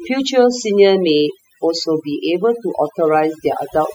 future seniors may also be able to authorise their adult